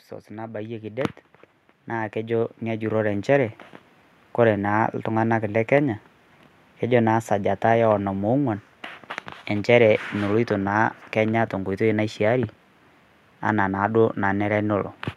IPSOS nabayieki det, naa kejoo nia njurore ncheere kore naa ltung'anak le Kenya kejoo naa sajata e onom owuan nchere meoloito naa Kenya te nkootei naishaari anaa naa doo nanere loo.